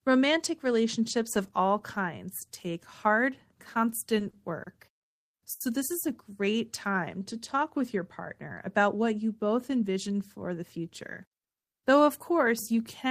Romantic relationships of all kinds take hard, constant work. So, this is a great time to talk with your partner about what you both envision for the future. Though, of course, you can